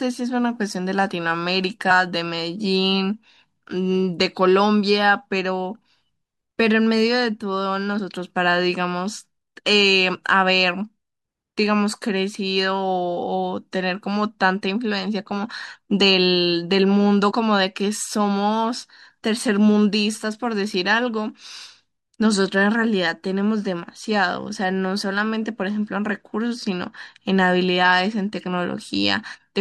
sé si es una cuestión de Latinoamérica, de Medellín, mm, de Colombia, pero, pero en medio de todo nosotros para, digamos, eh, a ver. digamos, crecido o, o tener como tanta influencia como del, del mundo, como de que somos tercermundistas, por decir algo, nosotros en realidad tenemos demasiado, o sea, no solamente, por ejemplo, en recursos, sino en habilidades, en tecnología. De